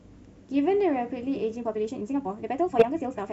given the rapidly ageing population in Singapore the battle for younger sales staff